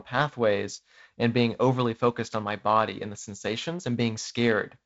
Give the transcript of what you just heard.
pathways and being overly focused on my body and the sensations and being scared